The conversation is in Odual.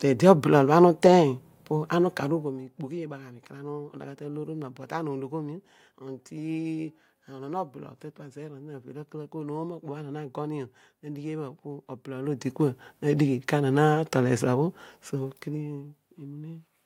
oblet obho ana uteany obno, po ana kar ughe miigbogh ibaghami alogha ta aloor onuma but ana ologhomi a un tic onon obrol latero om zina vel omookpo bho ana na goni obbo na dighi bhabhe po oblol olo adikua alighi ka ana na tol ezo bho kedi o imuneen.